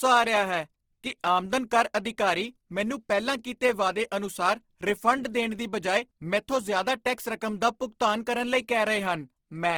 ਆ ਰਿਹਾ ਹੈ ਕੀ ਆਮਦਨ ਕਰ ਅਧਿਕਾਰੀ ਮੈਨੂੰ ਪਹਿਲਾਂ ਕੀਤੇ ਵਾਅਦੇ ਅਨੁਸਾਰ ਰਿਫੰਡ ਦੇਣ ਦੀ ਬਜਾਏ ਮੈਥੋਂ ਜ਼ਿਆਦਾ ਟੈਕਸ ਰਕਮ ਦਾ ਭੁਗਤਾਨ ਕਰਨ ਲਈ ਕਹਿ ਰਹੇ ਹਨ ਮੈਂ